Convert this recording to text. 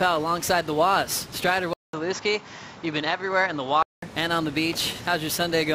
alongside the Waz. Strider Wasilewski You've been everywhere in the water and on the beach. How's your Sunday